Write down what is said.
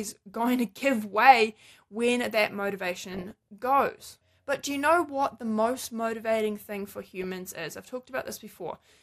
going to give way when that motivation goes. But do you know what the most motivating thing for humans is? I've talked about this before.